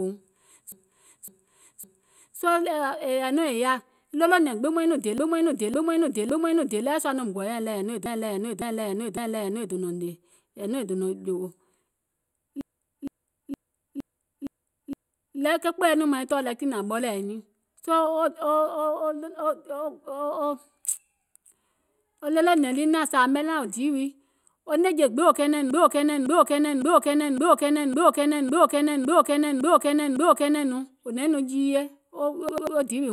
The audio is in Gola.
soo yɛ̀ nɔŋ è yaȧ, ɗolònɛ̀ŋ gbiŋ maiŋ nɔŋ dè ɗeweɛ̀ sɔa nɔŋ mùŋ gɔɔyɛ̀ nìŋ lɛ yɛ nɔŋ è dònȧŋ hnè, ke kpèèɛ nɔŋ maŋ nyiŋ tɔɔ̀ lɛ kiìŋ nȧŋ ɓɔlɛ̀ɛ̀ nyiìŋ, wo diì wii nɛ̀ŋje gbiŋ wò kɛɛnɛ̀iŋ nɔŋ wò nɔ̀iŋ nɔŋ jiiye wò yaȧ